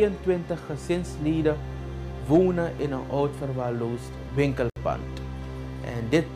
22 gezinsleden wonen in een oud verwaarloosd winkelpand. En dit